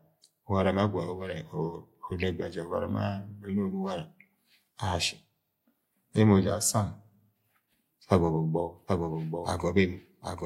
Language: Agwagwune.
owara ma gwai uwuare or ọnẹgwa ja ga ọrọk ma onunom uwara ashi emo ja asang sẹ agọbe ọgbọ emo